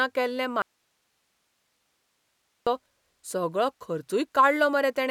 केल्लें सगळो खर्चूय काडलो मरे तेणे